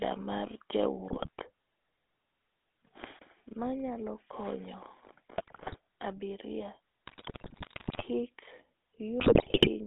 mar jawuoth. Manyalo konyo abiria kik yud